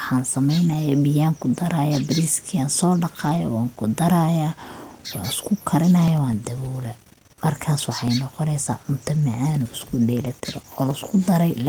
waxan sameeynaya biya kudaraya, bariska ayan soo dhaqaya wanku daraya, wan isku karinaya ,wan daboolaya markas waxay noqoneysa cunta macaan oo isku dheeri tiran oo lisku darey